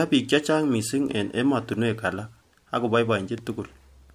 bik chechang missing eng ematunwek alak.ak koboiboiji tugul.